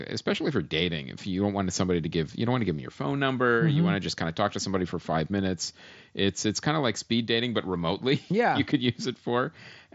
especially for dating, if you don't want somebody to give, you don't want to give me your phone number. Mm-hmm. You want to just kind of talk to somebody for five minutes. It's it's kind of like speed dating, but remotely. Yeah, you could use it for,